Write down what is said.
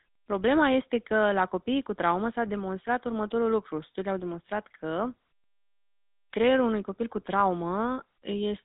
Problema este că la copiii cu traumă s-a demonstrat următorul lucru. Studiile au demonstrat că creierul unui copil cu traumă